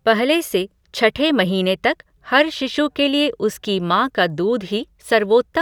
पहले से छठे महीने तक हर शिशु के लिए उसकी माँ का दूध ही सर्वोत्तम